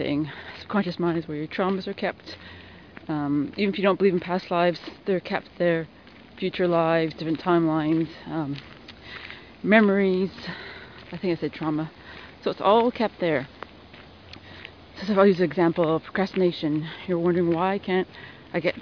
everything. Subconscious mind is where your traumas are kept. Um, even if you don't believe in past lives, they're kept there. Future lives, different timelines, um, memories, I think I said trauma. So it's all kept there. So I'll use an example of procrastination. You're wondering why can't I get